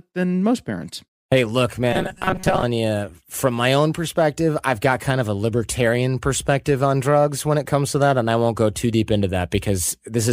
than most parents. Hey, look, man, I'm telling you, from my own perspective, I've got kind of a libertarian perspective on drugs when it comes to that. And I won't go too deep into that because this